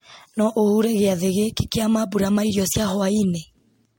no ũhure gĩathĩ gĩkĩ kĩa mambura ma irio cia hwaĩ-inĩ